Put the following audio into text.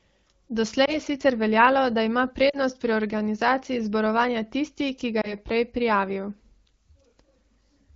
Doslej je sicer veljalo, da ima prednost pri organizaciji zborovanja tisti, ki ga prej prijavil.